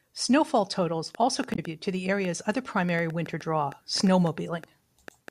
Snowfall totals also contribute to the areas other primary winter draw, snowmobiling.